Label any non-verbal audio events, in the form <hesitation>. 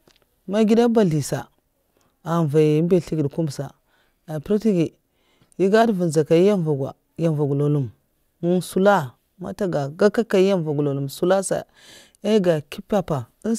Man gèd a mbèzl nyè sa èhn mvai bèzl ntè gèd kumba sa mprèk ntègai ègadta mva ndzèkai nyèm mvogwa nyèm mvogw nlow'nlum nsula man ntè ga gyèkaka nyèm mvogwan nlow'nlum nsula sa <hesitation> ai ga nkèpa pa èhn